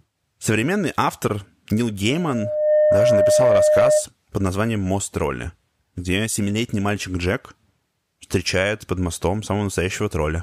Современный автор Нил Гейман даже написал рассказ под названием «Мост тролля», где семилетний мальчик Джек встречает под мостом самого настоящего тролля.